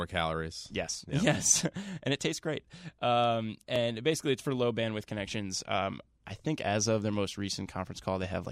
calories. Yes, yeah. yes, and it tastes great. Um, and basically, it's for low bandwidth connections. Um, I think as of their most recent conference call, they have